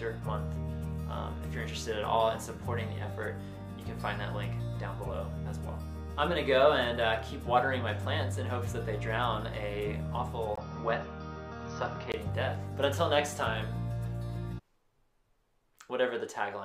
month. Um, if you're interested at all in supporting the effort, you can find that link down below as well. I'm gonna go and uh, keep watering my plants in hopes that they drown a awful, wet, suffocating death. But until next time, whatever the tagline